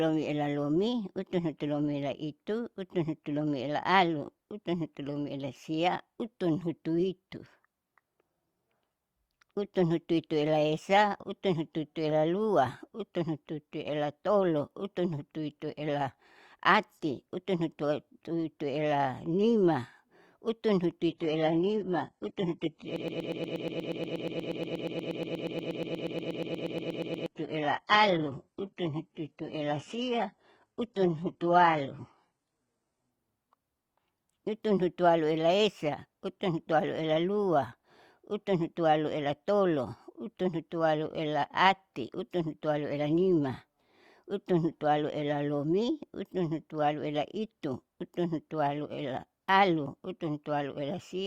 lomi, utunhutulomiela itu, utunhutulomiela alu, utunhutulomiela sia, utunhutuitu, utunhutuituela esa, utunhutuituela lua, utunhutuituela tolo, utunhutuituela ati, utunhutuituela nima, utunhutuituela nima. utunhutuituela utunhutuituela alu, utunhutuituela sia, utunhutualu, utunhutualuela esa, utunhutualuela lua, utunhutualuela tolo, utunhutualuela ati, utunhutualuela nima, utunhutualuela lomi, utunhutualuela itu, utunhutualuela alu, utunhutualuela sia,